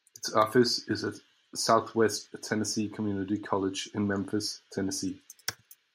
Its office is at Southwest Tennessee Community College in Memphis, Tennessee.